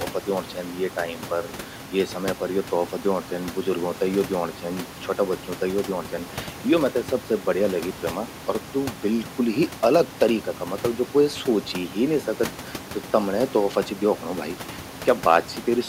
तोहफा द्योंण चेंद ये टाइम पर, ये समय पर यो तोहफा द्योण चेंद, बुजुर्गों ते यो द्योण चेंद, छ्वोटा बच्चों ते यो द्योण चेंद, यो मेते सबस बढ़िय लगि त्वेमा। अर तु बिल्कुल ही अलग तरीका का मतलब क्वे स्वोचि ही नि सकद, तु तमण्ये तोहफा चि द्योखणूं भाई। क्या बात चि त्येरि